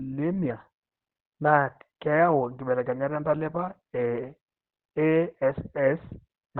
naa keyau inkibelekenyat entalipa eASS1.